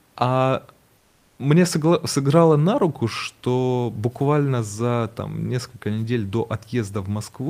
А мне сыгла- сыграло на руку, что буквально за там несколько недель до отъезда в Москву